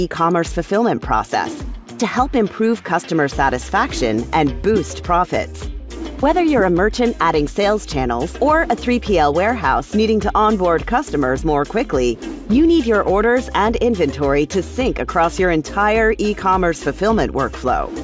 e commerce fulfillment process to help improve customer satisfaction and boost profits. Whether you're a merchant adding sales channels or a 3PL warehouse needing to onboard customers more quickly, you need your orders and inventory to sync across your entire e commerce fulfillment workflow.